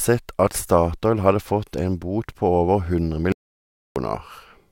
sett at Statoil hadde fått en bot på over 100 kroner.